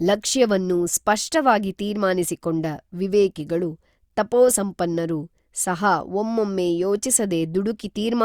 ಲಕ್ಷ್ಯವನ್ನು ಸ್ಪಷ್ಟವಾಗಿ ತೀರ್ಮಾನಿಸಿ ಕೊಂಡ ವಿವೇಕಿಗಳು ತಪೋ ಸಂಪನ್ನರು ಸಹಾ ಒಮ್ಮೊಮ್ಮೆ ಯೋಚಿಸದೆ ದುಡುಕಿ ತೀರ್ಮಾನ